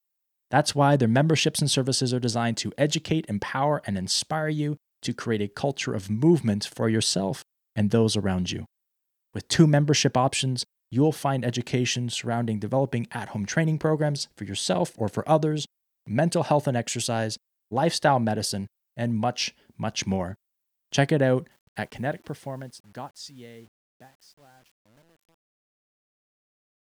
That's why their memberships and services are designed to educate, empower, and inspire you to create a culture of movement for yourself and those around you. With two membership options, you'll find education surrounding developing at home training programs for yourself or for others, mental health and exercise, lifestyle medicine, and much, much more. Check it out at kineticperformance.ca backslash memberships. That's